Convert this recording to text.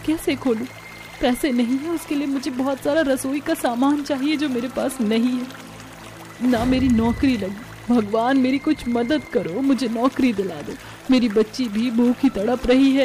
कैसे खोलूँ पैसे नहीं है उसके लिए मुझे बहुत सारा रसोई का सामान चाहिए जो मेरे पास नहीं है ना मेरी नौकरी लगी भगवान मेरी कुछ मदद करो मुझे नौकरी दिला दो मेरी बच्ची भी भूख तड़प रही है